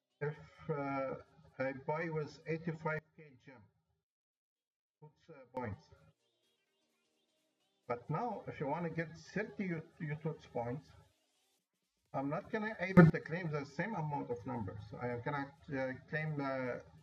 if uh, I buy with 85k gem tools uh, points. But now, if you want to get 30 UTOTS points, I'm not going to able to claim the same amount of numbers. I'm going to uh, claim uh,